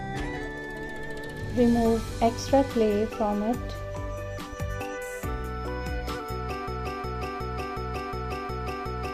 Remove extra clay from it.